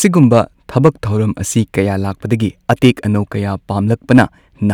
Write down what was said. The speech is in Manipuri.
ꯃꯁꯤꯒꯨꯝꯕ ꯊꯕꯛ ꯊꯧꯔꯝ ꯑꯁꯤ ꯀꯌꯥ ꯂꯥꯛꯄꯗꯒꯤ ꯑꯇꯦꯛ ꯑꯅꯧ ꯀꯌꯥ ꯄꯥꯝꯂꯛꯄꯅ